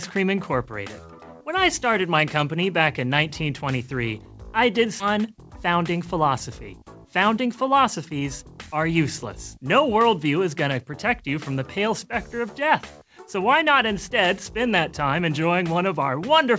Cream Incorporated. When I started my company back in 1923, I did so one founding philosophy. Founding philosophies are useless. No worldview is going to protect you from the pale specter of death. So why not instead spend that time enjoying one of our wonderful